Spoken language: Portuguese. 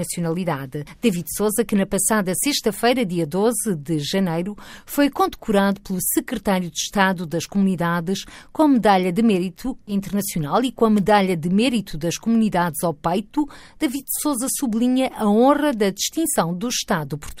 nacionalidade. David Souza, que na passada sexta-feira, dia 12 de janeiro, foi condecorado pelo secretário de Estado das Comunidades com a medalha de mérito Internacional e com a medalha de mérito das comunidades ao peito, David Souza sublinha a honra da distinção do Estado